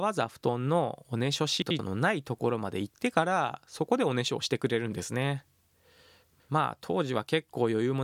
わざ布団のおねしょシートのないところまで行ってからそこでおねしょをしてくれるんですね。まあ当時は結構余裕も